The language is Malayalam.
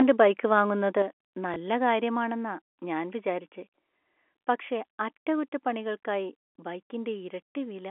ഹാൻഡ് ബൈക്ക് വാങ്ങുന്നത് നല്ല കാര്യമാണെന്ന ഞാൻ വിചാരിച്ചെ , പക്ഷേ അറ്റകുറ്റപ്പണികൾക്കായി ബൈക്കിന്‍റെ ഇരട്ടി വില